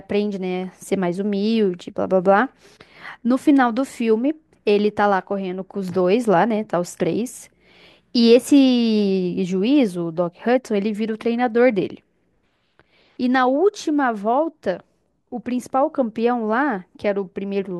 aprende, né, ser mais humilde, blá blá blá. No final do filme, ele tá lá correndo com os dois lá, né, tá os três. E esse juiz, o Doc Hudson, ele vira o treinador dele. E na última volta, o principal campeão lá, que era o primeiro